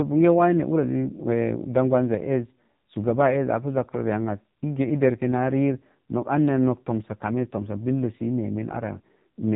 bongi waine ura zi dan wanza ees, sogaɓa a ee zaa pu zak tro ri an az, ee derke naa rii nok anya noktomsa kammes tomsa billəsji ii memen ar,